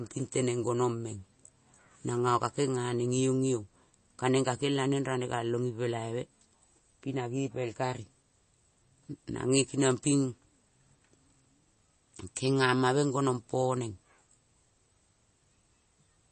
ping teneng gonong meng nongo ka kenga neng iong long kaneng kakelano rane kalong i plaibe na ngepel kari. Nange keniong ping kenga ma meng gonong po neng.